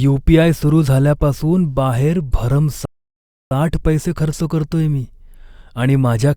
You. P. I. सुरू झाल्यापासून बाहेर भरमसाठ पैसे खर्च करतोय मी आणि माझ्या